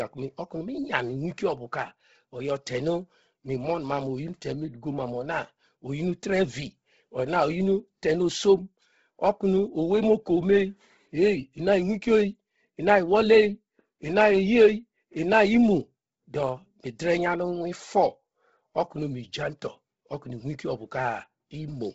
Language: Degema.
oknu miyan inwikio ovuka oyo tenu monmanu oyin temi duko oyi tre vi ona oyin tenu osom ekun owey mokowme eiy ina inwikide ina wole ina iyie inaino do midre nyan inwifuom oknu mijanto onu inwikio ruka imo nhu ona.